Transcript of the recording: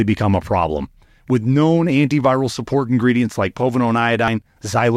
become a problem. With known antiviral support ingredients like povidone iodine,